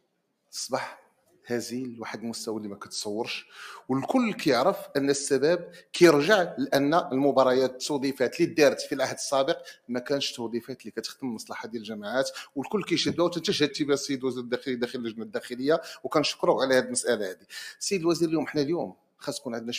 أصبح هزيل لواحد المستوى اللي ما كتصورش والكل كيعرف ان السبب كيرجع لان المباريات التوظيفات اللي دارت في العهد السابق ما كانش توظيفات اللي كتخدم المصلحه ديال الجماعات والكل كيشدها وانت شهدتي بها السيد وزير الداخلي داخل اللجنه الداخليه وكنشكروه على هذه المساله هذه السيد الوزير اليوم حنا اليوم خاص تكون عندنا